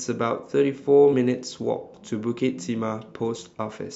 about thirty four minutes' Walk to Bukit Timah Post Office